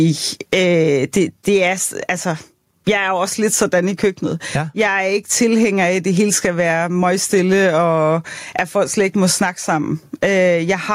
Øh, det, det er... Altså, jeg er også lidt sådan i køkkenet. Ja. Jeg er ikke tilhænger af, at det hele skal være møgstille, og at folk slet ikke må snakke sammen. Øh, jeg har